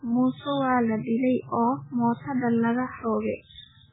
Muuse waa la dilaay oo mootada laga xoge